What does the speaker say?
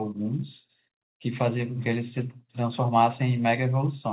alguns. Que fazia com que eles se transformassem em mega evoluções.